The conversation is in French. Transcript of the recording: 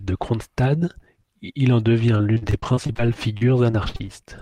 de Kronstadt, il en devient l'une des principales figures anarchistes.